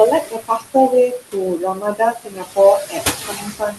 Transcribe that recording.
Select The fastest Way to Ramada Singapore At Zhongshan Park